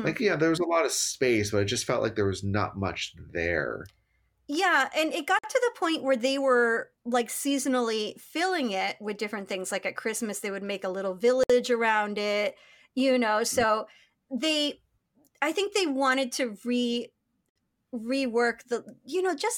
like, yeah, there was a lot of space, but it just felt like there was not much there. Yeah, and it got to the point where they were like seasonally filling it with different things. Like at Christmas, they would make a little village around it, you know. Mm-hmm. So they, I think they wanted to re rework the you know just